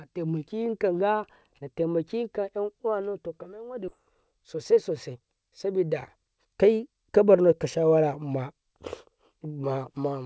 mamike kaza nata makika enuwanau to kamen waɗibai sosai sosai saƃida kaika barna shawara mamama mama